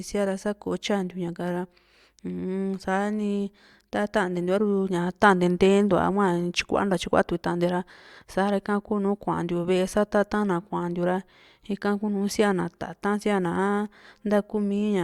kisia ra sa kotyantiu ña ka´ra un sani ta tantentiu a ru ña aru tante nteentua hua a ´ru tyi kuantua tyikua tu ua ra sa´ra ika kunu kuantiu ve´e sa tata´n kuantiu ra ika kunu siana tata´n a nta kumi